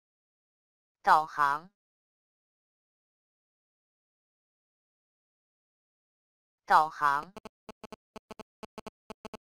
导航，导航，